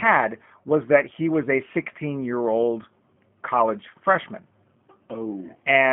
had was that he was a 16 year old college freshman. Oh. And